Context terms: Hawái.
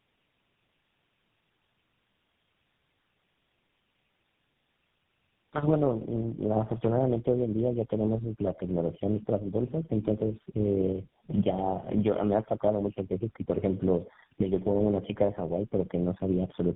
Pues bueno, mm, la- afortunadamente hoy en día ya tenemos la tecnología en nuestras bolsas, entonces eh, ya yo me ha tocado muchas veces que, por ejemplo, me llegó una chica de Hawái, pero que no sabía